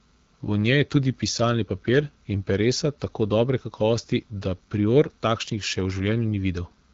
V njej je tudi pisalni papir in peresa tako dobre kakovosti, da prior takšnih še v življenju ni videl.